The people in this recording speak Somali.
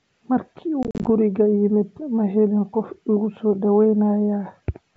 Markii uu guriga yimid, ma helin qof u soo dhaweynaya.